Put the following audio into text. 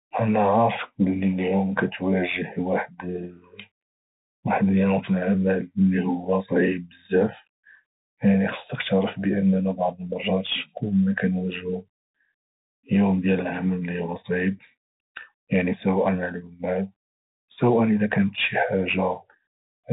انا عارفك بلي اليوم كتواجه واحد اليوم في العمل اللي هو صعيب بزاف يعني خصك تعرف باننا بعد المرات كلنا كنواجهو يعني يوم ديال العمل صعيب يعني سواءا مع العمال سواء الى كانت شي حاجة